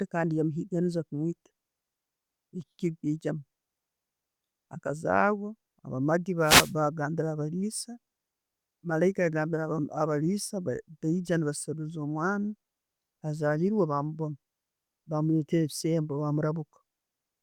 kandi yamuhiganiza kumwita, ekyo kigyamu. Akazarwa, a bamagi bagimbira abaliisa, malaika yagambira abaliisa baija nebaseruza omwana azarilwe bamubona, bamuletera ebisembo, bamurabuka.